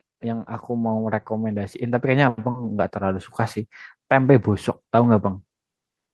yang aku mau rekomendasiin tapi kayaknya Bang nggak terlalu suka sih. Tempe bosok, tahu nggak Bang?